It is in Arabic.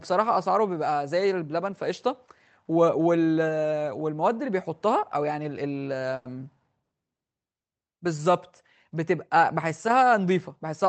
وبصراحه اسعاره بيبقى زي اللبن فقشطه و... وال... والمواد اللي بيحطها او يعني ال... ال... بالظبط بتبقى بحسها نظيفه بحسها